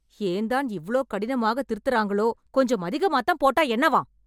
ஏன் தான் இவ்ளோ கடினமா திருத்தறாங்களோ, கொஞ்சம் அதிகமாத்தான் போட்டா என்னவாம்